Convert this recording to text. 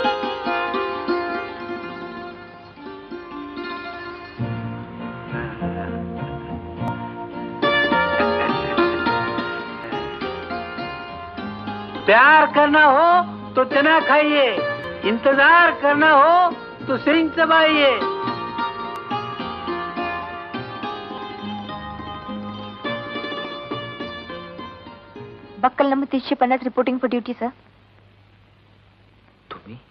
प्यार करना हो तो चना खाइए इंतजार करना हो तो सिंह चबाइए बक्कल नंबर तीनशे पन्नास रिपोर्टिंग फॉर ड्युटी सर तुम्ही